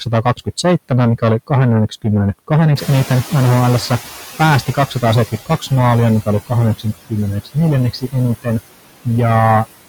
227, mikä oli 22 eniten NHLssä. Päästi 272 maalia, mikä oli 84 eniten. Ja